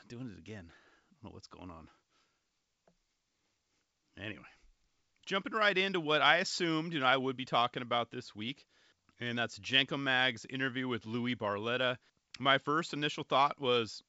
doing it again. I don't know what's going on. Anyway, jumping right into what I assumed you know I would be talking about this week, and that's Jenkem Mag's interview with Louie Barletta. My first initial thought was,